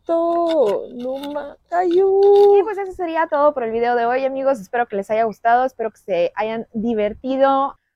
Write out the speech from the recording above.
tanto? Luma, ayú. Y uh. pues eso sería todo por el video de hoy, amigos. Espero que les haya gustado, espero que se hayan divertido